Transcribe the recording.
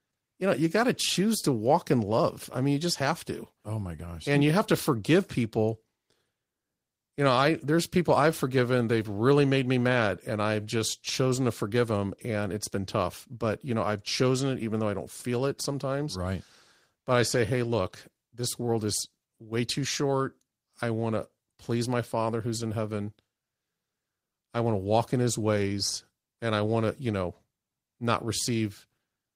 you know, you got to choose to walk in love. I mean, you just have to. Oh my gosh. And you have to forgive people. You know, I there's people I've forgiven, they've really made me mad and I've just chosen to forgive them and it's been tough, but you know, I've chosen it even though I don't feel it sometimes. Right. But I say, "Hey, look, this world is way too short. I want to please my Father who's in heaven. I want to walk in his ways and I want to, you know, not receive